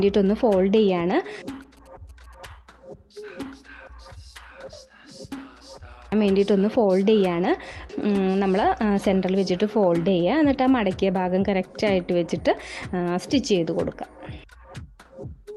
വേണ്ടിയിട്ടൊന്ന് fold ചെയ്യാണ് വേണ്ടിയിട്ടൊന്ന് fold ചെയ്യുകയാണ് നമ്മൾ സെൻറ്ററിൽ വെച്ചിട്ട് ഫോൾഡ് ചെയ്യുക എന്നിട്ട് ആ മടക്കിയ ഭാഗം കറക്റ്റായിട്ട് വെച്ചിട്ട് സ്റ്റിച്ച് ചെയ്ത് കൊടുക്കുക